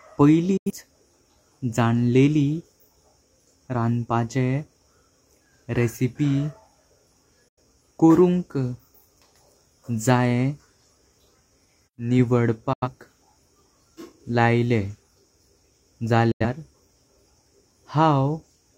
पैलिचे जानलेली रानपाचे रेसिपी करुंक जाई। निवडपाक लायले झाल्यार हांव